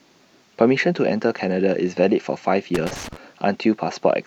permission to enter Canada is valid for five years until passport